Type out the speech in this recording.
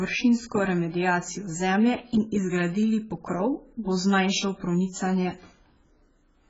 površinsko remediacijo zemlje in izgradili pokrov, bo zmanjšal pronicanje